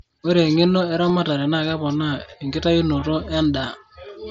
ore eng'eno erematare naa keponaa enkitayunoto en'daa